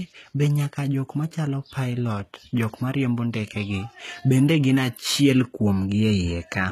be nyaka jok machalo pilot jok mariembo ndeke gi bende gi achiel kuomgi e yie ka.